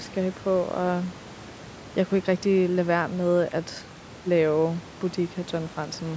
nysgerrig på, og jeg kunne ikke rigtig lade være med at lave butik John Fransen